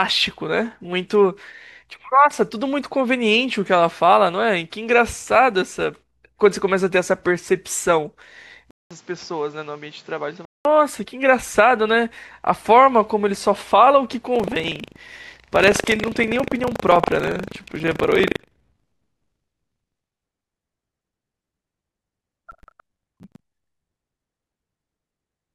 plástico, né? Muito. Tipo, nossa, tudo muito conveniente o que ela fala, não é? E que engraçado essa. Quando você começa a ter essa percepção dessas pessoas, né, no ambiente de trabalho, você fala, nossa, que engraçado, né? A forma como ele só fala o que convém. Parece que ele não tem nem opinião própria, né? Tipo, já reparou isso?